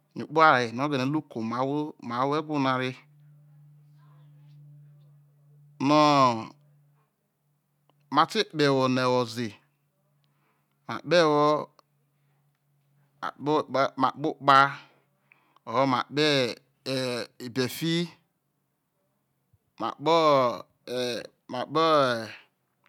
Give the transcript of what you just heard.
Yo okpoware no oghene oru ke̱ omai ahwo ewho nare, no ma te kpoho ewo no ewo ze, ma kpoho ewo ma kpokpa, or ma kpoho ee efi, makpoho ee makpoho̱